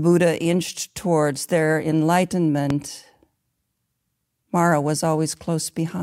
Buddha inched towards their enlightenment, Mara was always close behind